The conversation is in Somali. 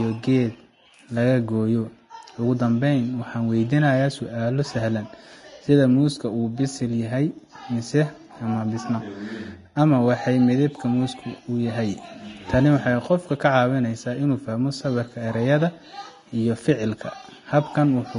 iyo geed laga gooyo. Ugu dambayn, waxaan weydiinayaa su’aalo sahlan sida: 'Muusku wuu bisil yahay mise ma bisla?' Ama, 'Waa maxay midabka muuska?' Tani waxay qofka ka caawisaa inuu fahmo sawirka, erayada, iyo ficilka.